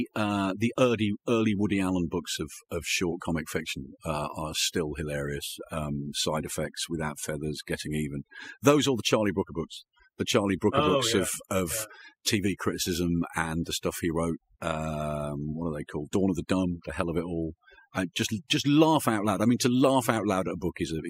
uh, the early early woody allen books of, of short comic fiction are still hilarious um, side effects without feathers getting even those all the Charlie Brooker books, the Charlie Brooker oh, books yeah. of, of yeah. TV criticism and the stuff he wrote. Um, what are they called? Dawn of the Dumb, The Hell of It All. Uh, just just laugh out loud. I mean, to laugh out loud at a book is a,